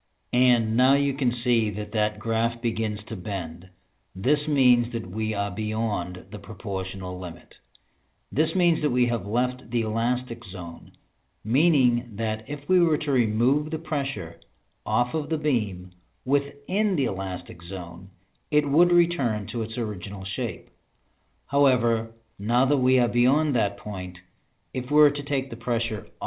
And now you can see that that graph begins to bend. This means that we are beyond the proportional limit. This means that we have left the elastic zone, meaning that if we were to remove the pressure off of the beam within the elastic zone, it would return to its original shape. However, now that we are beyond that point, if we were to take the pressure